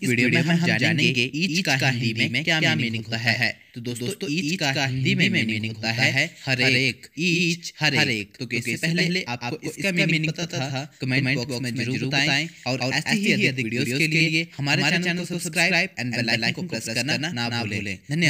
इस वीडियो में हम जानेंगे ईच का हिंदी में क्या मीनिंग होता है तो दोस्तों ईच का हिंदी में मीनिंग होता है हर एक ईच हर एक तो इससे पहले आपको इसका मीनिंग पता था कमेंट बॉक्स में ज़रूर बताएं और ऐसे ही अधिक वीडियोस के लिए हमारे चैनल को सब्सक्राइब एंड बेल आइकन को प्रेस करना ना भूलें